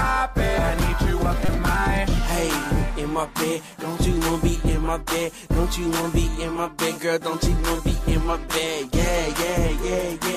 my bed I need you up in my Hey, in my bed Don't you wanna be in my bed Don't you wanna be in my bed Girl, don't you wanna be in my bed Yeah, yeah, yeah,